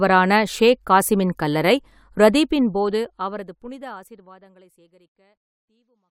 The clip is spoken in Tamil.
ஒருவரான ஷேக் காசிமின் கல்லறை, ரதீப்பின் போது அவரது புனித ஆசீர்வாதங்களை சேகரிக்க தீவு